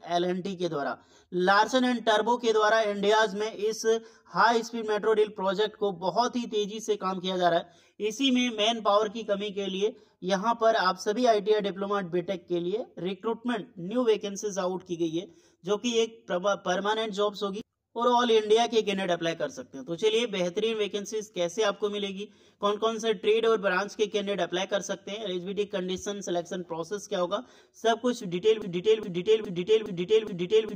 L के द्वारा Larsen and turbo के द्वारा इंडियाज़ में इस high speed metro rail project को बहुत ही तेज़ी से काम किया जा रहा है इसी में मैन पावर की कमी के लिए यहाँ पर आप सभी आई डिप्लोमा बीटेक के लिए रिक्रूटमेंट न्यू वैकेंसीज आउट की गई है जो कि एक परमानेंट जॉब्स होगी और ऑल इंडिया के कैंडिडेट अप्लाई कर सकते हैं तो चलिए बेहतरीन वैकेंसीज कैसे आपको मिलेगी कौन कौन से ट्रेड और ब्रांच के कैंडिडेट अप्लाई कर सकते हैं एलिजिबिलिटी कंडीशन सिलेक्शन प्रोसेस क्या होगा सब कुछ डिटेल